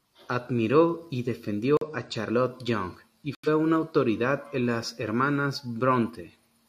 Admiró y defendió a Charlotte Yonge y fue una autoridad en las hermanas Brontë.